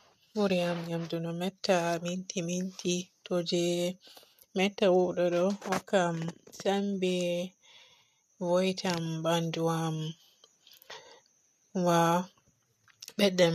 buri am nyamdu no metta minti minti. To je metta bubɗo ɗo hokkan sembe, wo'itan banɗo am kuma beddan